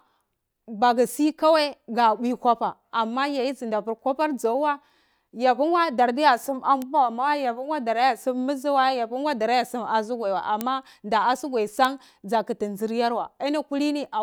bakusi ka uwe kwaba yadisinibar kobar tsauwa yakurba da teda sim ambuhawa, yabarkwa darteta siw mzewa, yakwa darted sim azikwaiwa, amma da azikwa da katir dir yarwa kulini